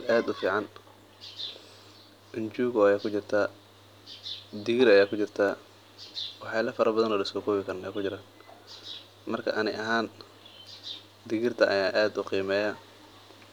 aad u fiican, njugu ayaa ku jirtaa, diigir ayaa kujirtaa, wax yala fara badan o laso kowi kariin ayaa kujiiran, marka ani ahan digiirta ayan aad u qimeyaa,